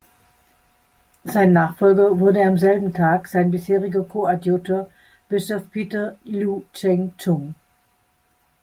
Sein Nachfolger wurde am selben Tag sein bisheriger Koadjutor, Bischof Peter Liu Cheng-chung.